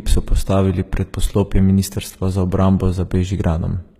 so postavili pred poslopje ministrstva za obrambo za Bežigradom.